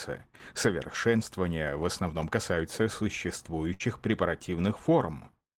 Совершенствования в основном касаются существующих препаративных форм.